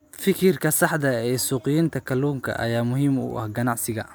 Fikirka saxda ah ee suuqgeynta kalluunka ayaa muhiim u ah ganacsiga.